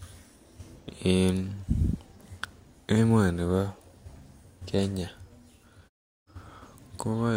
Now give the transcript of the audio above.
ii en emonibo Kenya ko